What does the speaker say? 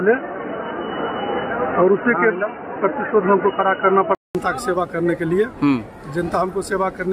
पहले और उसी के हाँ, हाँ। प्रतिशोध हमको खड़ा करना पड़ा जनता की सेवा करने के लिए हम्म। जनता हमको सेवा करने